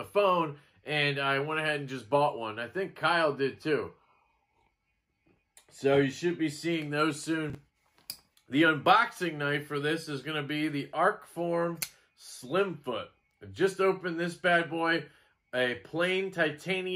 phone, and I went ahead and just bought one. I think Kyle did too. So you should be seeing those soon. The unboxing knife for this is going to be the Arcform Slimfoot. I just opened this bad boy a plain titanium